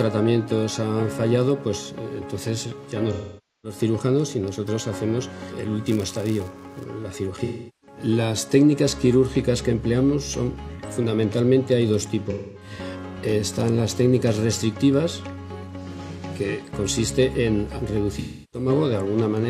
tratamientos han fallado, pues eh, entonces ya nos cirujanos y nosotros hacemos el último estadio, la cirugía. Las técnicas quirúrgicas que empleamos son fundamentalmente hay dos tipos. Están las técnicas restrictivas, que consiste en reducir estómago de alguna manera